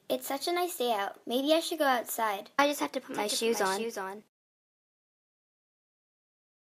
It's such a nice day out. Maybe I should go outside. I just have to put my shoes on.